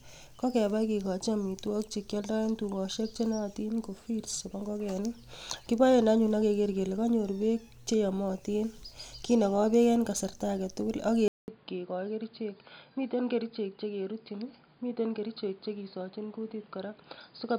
ko kepai keko hi amitwagik che kialedoi eng tukoshek chenoatin ko feeds kiboen anyun ak keker kele kanyor bek cheyomatin. Kinagoi bek eng kasarta age tugul akenokoi kerichek. Miten kerichek chekerutchin , miten kerichek che kisachin kutit kora , sikobit